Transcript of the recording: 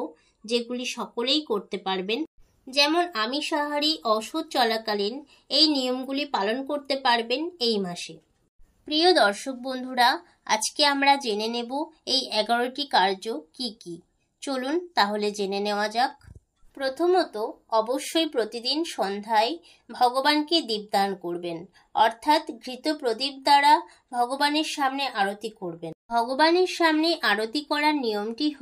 যেগুলি সকলেই করতে পারবেন যেমন সাহারি অসুধ চলাকালীন এই নিয়মগুলি পালন করতে পারবেন এই মাসে প্রিয় দর্শক বন্ধুরা আজকে আমরা জেনে নেব এই এগারোটি কার্য কি কি চলুন তাহলে জেনে নেওয়া যাক প্রথমত অবশ্যই প্রতিদিন সন্ধ্যায় ভগবানকে দীপদান করবেন অর্থাৎ ঘৃত প্রদীপ দ্বারা ভগবানের সামনে আরতি করবেন ভগবানের সামনে আরতি করার নিয়মটি